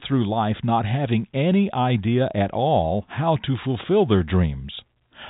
through life not having any idea at all how to fulfill their dreams.